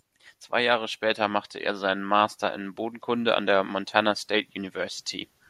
Zwei Jahre später machte er seinen Master in Bodenkunde an der Montana State University.